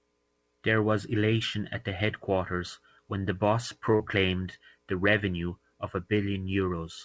There was elation at the headquarters when the boss proclaimed the revenue of a billion euros.